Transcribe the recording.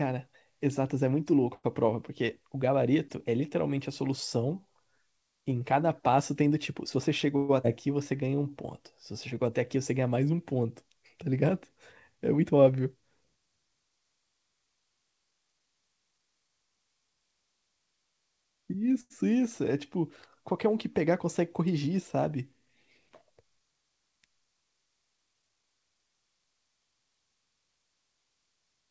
cara, exatas é muito louco a prova, porque o gabarito é literalmente a solução Em cada passo tem do tipo, se você chegou até aqui, você ganha um ponto. Se você chegou até aqui, você ganha mais um ponto. Tá ligado? É muito óbvio. Isso, isso. É tipo, qualquer um que pegar consegue corrigir, sabe?